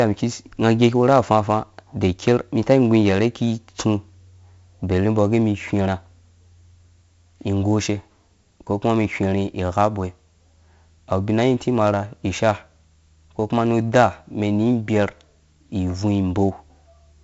nga ngge ki wurha fafa da ker mi ta igu ighɛrɛ ki tsu bebe mbɔ agɛ mi whirha igoshe ko kumami whirha igha uboi awu bina nyin ti imarha ishaa ko kuma nu da mɛn ni gbɛr ibo